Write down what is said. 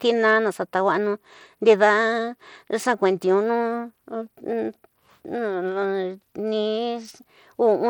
ñinana xetawua'unu ndida xa kweiñunu os